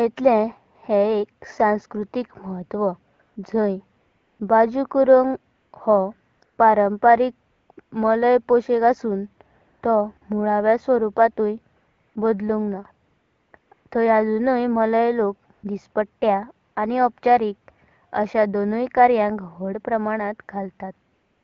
हे एक संस्कृतिक महत्व जण्य बाजु कुरुंग हा पारंपरिक मलय पोशेक असून तो मूलवेया स्वरुपातुय बदलुंग ना। थाय अजुणय मलय लोक दिशततेया आणि अपचारिक आशण दोनुय करायं व्‍हड पारमानाथ घालतात।